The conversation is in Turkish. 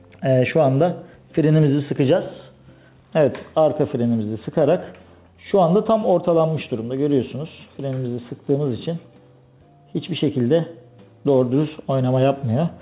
e, şu anda frenimizi sıkacağız. Evet arka frenimizi sıkarak şu anda tam ortalanmış durumda görüyorsunuz. Frenimizi sıktığımız için hiçbir şekilde doğru dürüst oynama yapmıyor.